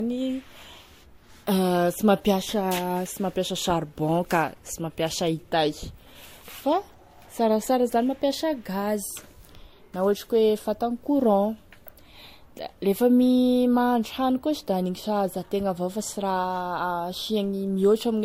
zany ha sy mampiasa, sy mampiasa charbon ka sy mampiasa hitay, fa sarasara zany mampiasa gaz, na ohatry koa hoe fatagny courant de lefa amy mahandro hany koa sha da aniny sahaza antegna avao fa sy raha asiagny mihoatry amigneo